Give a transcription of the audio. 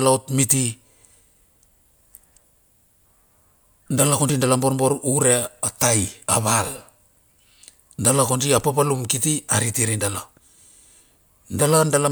dala ot miti. Dala kodi dala borbor ure a tai a val. Dala kondi a papalum kiti ariti ridala. Dala dala